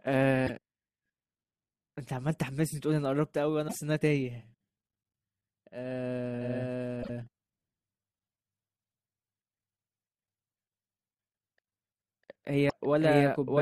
أه... أنت عمال تحمسني تقول أنا قربت قوي وأنا حاسس إن أنا تايه أه... هي ولا